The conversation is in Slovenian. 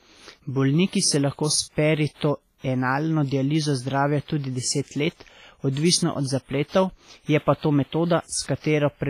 Bolniki se lahko s peritoenalno dializo zdravijo tudi deset let, odvisno od zapletov, je pa to metoda, s katero